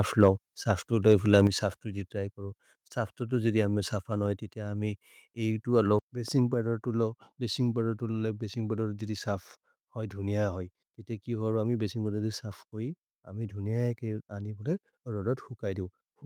लो। साफ् तुत इफुल अमे साफ् तुति धिक्तै कोरो। साफ् तुतु जिरि अमे साफ् अनु। तितिअ अमे एक् तो अलो। भसिन्ग् परोतुल् लो। भसिन्ग् परोतुल् लो। भसिन्ग् परोतुल् लो तिति साफ्। होइधुन्य है। तितिअ किहोरो अमि भसिन्ग् परोतुल् लो। अमि दुनिअ के अनि बोदे ओरोत् हुकैरि।